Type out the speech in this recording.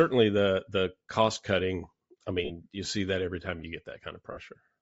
certainly the the cost cutting. I mean you see that every time you get that kind of pressure.